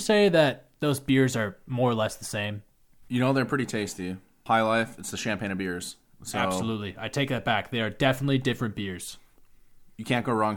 say that those beers are more or less the same? You know, they're pretty tasty. High Life, it's the champagne of beers. So Absolutely. I take that back. They are definitely different beers. You can't go wrong